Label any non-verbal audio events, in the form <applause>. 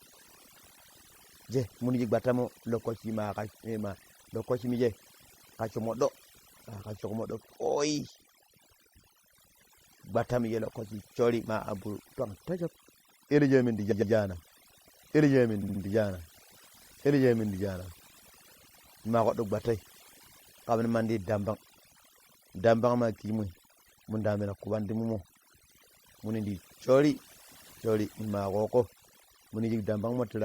nje mino shi gbatamo <hesitation> lokash minje ƙasho mooɗo ma ƙashuƙo mooɗo fooyi gbataminje ta lokoci shira mar anburu pang ta̱sha̱k ele shaame ndi shaana ele shaame ndi shaana, ele shaame ndi shaano ma kpaɗuƙo gbattai ƙam nong mandi dang bang dang bang ma kijimoi minda ambina ƙuu pandimumo minu ndi yi shoori shoori minu ma ƙooƙo minuma shig dambanginmo ti